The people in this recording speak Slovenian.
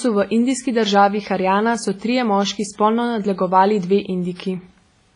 v indijski državi Harjana so trije moški spolno nadlegovali dve Indijki.